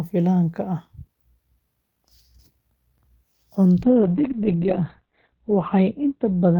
filaanka ah. Cuntada degdegga ah waxay inta badan